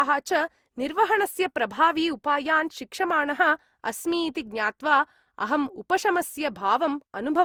च निर्वहणस्य प्रभावी उपायान् शिक्षमाणः अस्मि इति ज्ञात्वा अहम् उपशमस्य भावम् अनुभवामि।